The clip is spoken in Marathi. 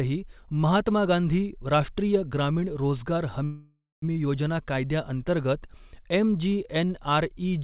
महात्मा गांधी राष्ट्रीय ग्रामीण रोजगार हमी योजना कायद्याअंतर्गत एमजीएनआरईजीए